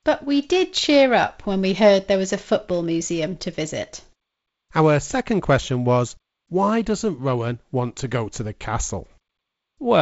But we did cheer up when we heard there was a football museum to visit. Our second question was why doesn't Rowan want to go to the castle?